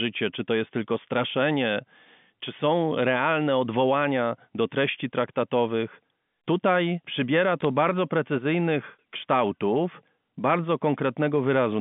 życie, czy to jest tylko straszenie, czy są realne odwołania do treści traktatowych. Tutaj przybiera to bardzo precyzyjnych kształtów, bardzo konkretnego wyrazu